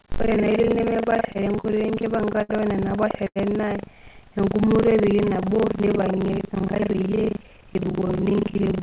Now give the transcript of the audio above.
Ore enaoitoi nemepaashare enkoitoi enkipangare ore enepasahare naa engumoto epikii nabo neipangae enkae peyie eibookino enkirebuk.